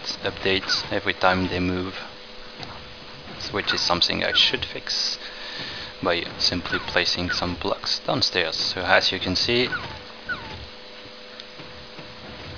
updates every time they move, which is something I should fix by simply placing some blocks downstairs. So as you can see,